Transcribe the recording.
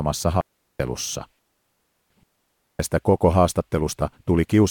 haastattelussa. mielestä koko haastattelusta tuli